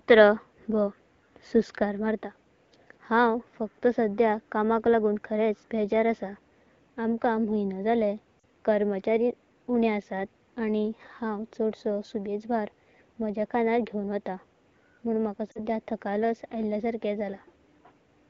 पत्र बा हाणव फकता साध्या कामाका लागूणा खऱेन्च्या खूप बेजार आसा। आमका म्हायणे जाळे कर्मचारि उणे आसता, आनी हाणव चड़सो सुभेग भर मोह जा खांडार घेवन वाटा। पण म्हाकां साध्या तकलस आलेया सर्के जाला।